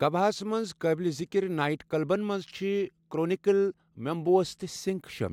گَواہس منٛز قٲبلہِ ذِکِر نایِٹ کٕلبَن منٛز چھِ کرٛونِکل، میمبوس تہٕ سِنٛک شٲمِل۔